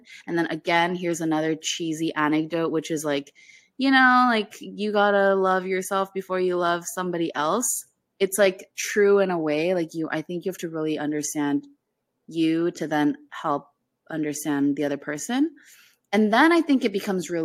and then again here's another cheesy anecdote which is like you know like you gotta love yourself before you love somebody else it's like true in a way like you i think you have to really understand you to then help understand the other person and then i think it becomes